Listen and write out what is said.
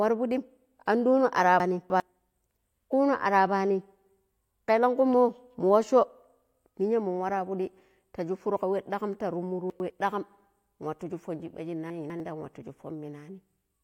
waro pidim aɗono ar apaanim kuuno ara apaanim keelan ku mo mu wasso ninya mun wara pidi ta shufuru ka we ɗakkam ta tumuru we dakkam nwatu shufun shiɓa shinani. nwato shufun minani